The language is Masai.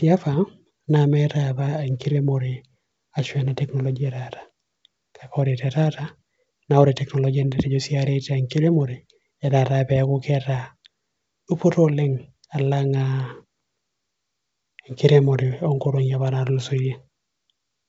tiapa, na meetae apa enkiremore ashu a ena technology etaata. Ore te taata, na ore technology netejo si aret enkiremore inata peeku keeta dupoto oleng' alang' ah enkiremore onkolong'i apa natulusoitie.